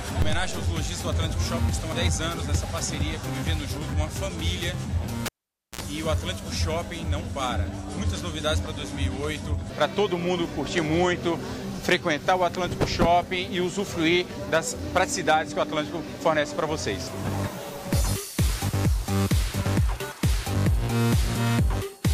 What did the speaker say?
Em homenagem aos lojistas do Atlântico Shopping, que estão há 10 anos nessa parceria, convivendo junto, uma família, E o Atlântico Shopping não para. Muitas novidades para 2008, para todo mundo curtir muito, frequentar o Atlântico Shopping e usufruir das praticidades que o Atlântico fornece para vocês.